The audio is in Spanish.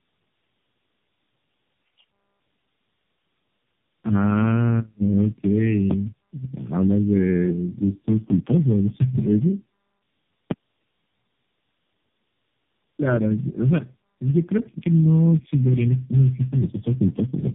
Ah, ok. Hablas de gustos culposos, ¿eso? Claro, yo- o sea, yo creo que no exi- deberían, ex- no existen los gustos culposos, o sea,